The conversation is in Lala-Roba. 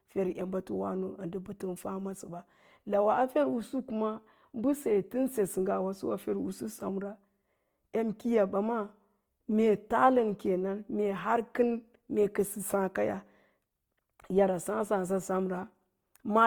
fer ndə embato wáno ndə tən tən famasəɓa, lawa a fer'usu kuma mbəse tən sesa a fer'usuɓa ngawa semra, em kiiya ɓa maa mee taalən kenan mee har kən mee kəsə dáá kaya yara sáá sáása semra, ma'á